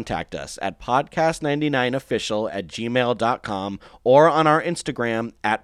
contact us at podcast99official at gmail.com or on our Instagram at